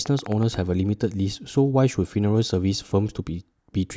business owners have A limited lease so why should funeral services firms to be be